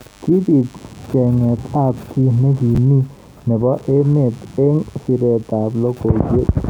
Kibit chenget ab ki nekim nebo emet eng siret ab lokoiwek.